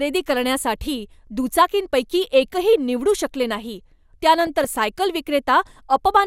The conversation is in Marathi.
खरेदी करण्यासाठी दुचाकींपैकी एकही निवडू शकले नाही, त्यानंतर सायकल विक्रेता